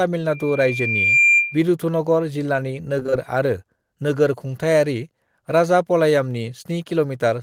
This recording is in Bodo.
तामिलनाडु रायजोनि विरुधुनगर जिल्लानि नोगोर आरो नोगोर खुंथायारि राजापलायामनि 7 किमी